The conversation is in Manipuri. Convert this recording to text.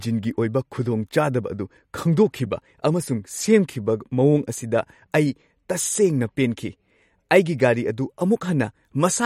ꯏꯟꯖꯤꯟꯒꯤ ꯑꯔꯨꯕ ꯈꯨꯗꯣꯡꯆꯥꯗꯕ ꯑꯗꯨ ꯈꯪꯗꯣꯛꯈꯤꯕ ꯑꯃꯁꯨꯡ ꯁꯦꯝꯈꯤꯕ ꯃꯑꯣꯡ ꯑꯁꯤꯗ ꯑꯩ ꯇꯁꯦꯡꯅ ꯄꯦꯟꯈꯤ; ꯑꯩꯒꯤ ꯒꯥꯔꯤ ꯑꯗꯨ ꯑꯃꯨꯛ ꯍꯟꯅ ꯃꯁꯥꯒꯤ